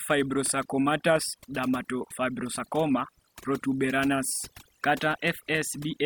fibrosarcomatous dermatofibrosarcoma protuberans kata FS-DFSP